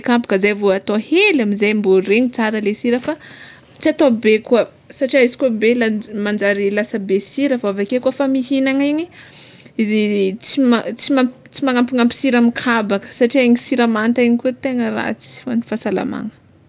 kabaka zay vao atao hely amizay mbo regny tsara le sira fa tsy atao be koa, satria izy koa be la- manjary lasa be sira fô avake fa mihigna igny izy tsy ma- tsy ma- magnampignampy sira amy kabaka satria igny sira manta igny koa tegna ratsy hoan'ny fahasalamagna.